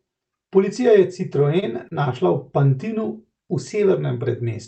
Policija je citroen našla v Pantinu v severnem predmestju.